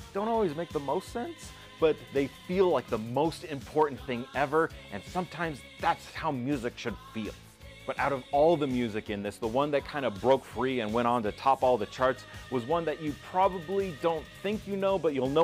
don't always make the most sense, but they feel like the most important thing ever, and sometimes that's how music should feel. But out of all the music in this, the one that kind of broke free and went on to top all the charts was one that you probably don't think you know, but you'll know